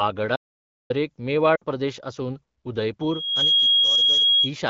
वागडाचे उत्तरेक मेवाड प्रदेश आसून उदयपूर आनी चित्तौरगड हीं